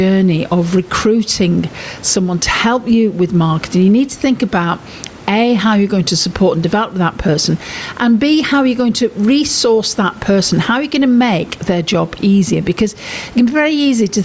journey of recruiting someone to help you with marketing, you need to think about a, how you're going to support and develop that person, and B, how you're going to resource that person, how you're going to make their job easier. Because it can be very easy to